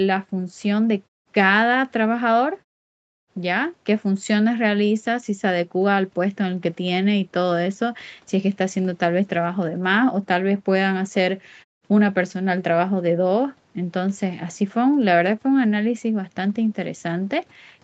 la función de cada trabajador, ¿ya? ¿Qué funciones realiza, si se adecua al puesto en el que tiene y todo eso, si es que está haciendo tal vez trabajo de más o tal vez puedan hacer una persona el trabajo de dos. Entonces, así fue un- la verdad fue un análisis bastante interesante